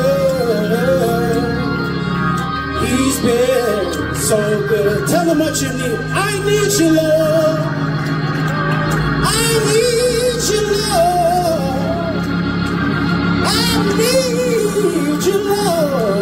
He's been so good. Tell him what you need. I need you, Lord. I need you, Lord. I need you, Lord.